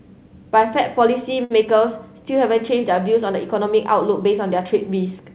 but Fed policymakers still haven't changed their views on the economic outlook based on their trade risk